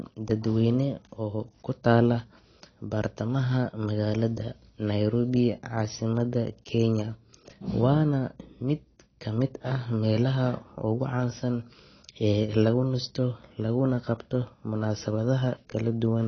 dadweyne oo ku taalla bartamaha magaalada Nairobi, caasimadda Kenya, waana mid ka mid ah meelaha ugu caansan ee lagu nasto laguna qabto munaasabadaha kala duwan.